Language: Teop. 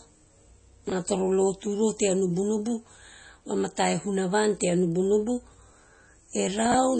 ena toro lotu roho tea nubunubu, vamate e hunuvan tea nubunubu erau